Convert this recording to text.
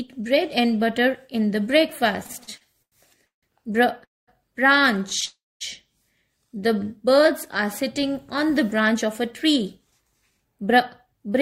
eat bread and butter in the breakfast. Br branch. The birds are sitting on the branch of a tree. Br